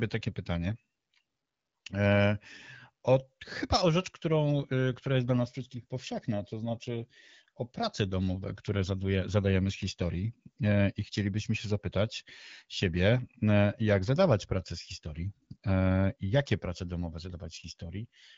takie pytanie. E, o, chyba o rzecz, którą, y, która jest dla nas wszystkich powszechna, to znaczy o prace domowe, które zaduje, zadajemy z historii e, i chcielibyśmy się zapytać siebie, e, jak zadawać pracę z historii e, i jakie prace domowe zadawać z historii